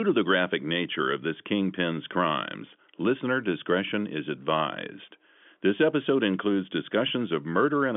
to the graphic nature of this kingpin's crimes, listener discretion is advised. This episode includes discussions of murder and